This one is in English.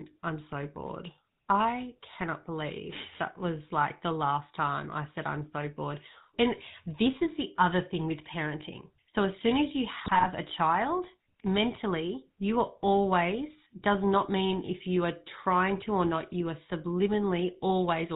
I'm so bored. I cannot believe that was like the last time I said, I'm so bored. And this is the other thing with parenting. So, as soon as you have a child, mentally, you are always does not mean if you are trying to or not, you are subliminally always or